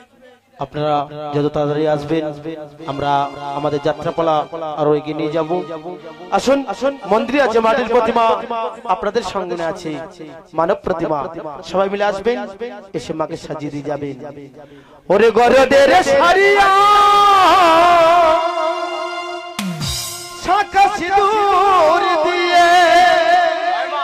আপনারা যত তাড়াতাড়ি আসবেন আমরা আমাদের যাত্রাপালা আরো এগিয়ে নিয়ে যাব আসুন আসুন মন্দিরে আছে মাটির প্রতিমা আপনাদের সঙ্গে আছে মানব প্রতিমা সবাই মিলে আসবেন এসে মাকে সাজিয়ে দিয়ে যাবেন ওরে গরদের সারিয়া দিয়ে